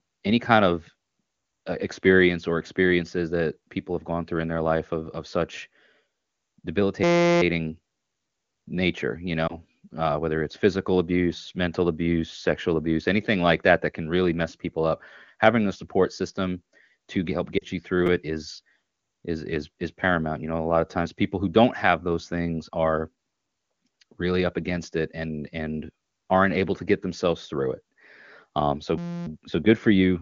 any kind of uh, experience or experiences that people have gone through in their life of of such debilitating nature. You know, uh, whether it's physical abuse, mental abuse, sexual abuse, anything like that that can really mess people up. Having a support system to help get you through it is is is is paramount. You know, a lot of times people who don't have those things are really up against it and and aren't able to get themselves through it. Um, so so good for you,